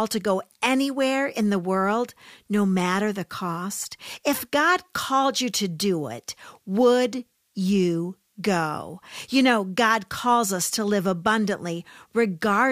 to go anywhere in the world, no matter the cost? If God called you to do it, would you go? You know, God calls us to live abundantly, regardless